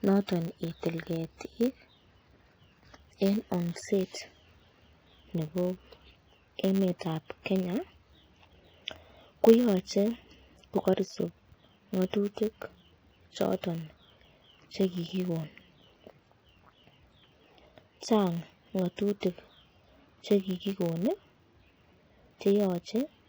noton itil ketik en osnet nebo emetab Kenya koyoche kogorisib ng'atutik choton che kigikon. Chang ng'atutik che kigikon cheyoche